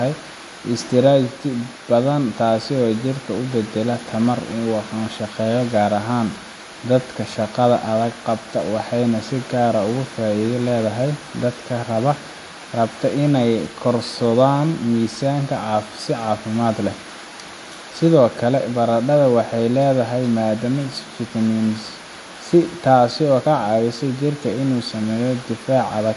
tahay istaarij badan taasoo jidhka u beddela tamar uu ku shaqeeyo gaar ahaan dadka shaqada adag qabta waxayna si gaar ah faa’iido ugu leedahay dadka rabta inay korodhsadaan miisaanka si caafimaad leh sidoo kale baradhada waxay leedahay maadada fitamiin si taasoo ka caawisa jirka inuu sameeyo difaac adag